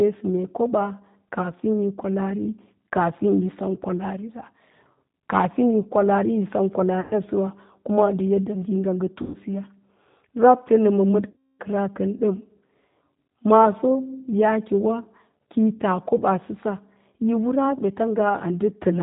kèèsə mee koɓaa kaafin yi kwalari kaafin yi sem kwalaari kaafin yi sem kwalaarira, kaafin yi kwalaari yi seni kwalaarirasiya ndə yadda ngə toosəya, rabte nəma mədkəra kəra kən dəm maaso yaakewa kəi taa kobaasəsa yi wərka ɓeta ngaa ndə təns